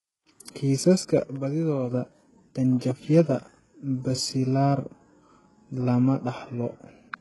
Kiisaska badidooda, dhanjafyada basilar lama dhaxlo.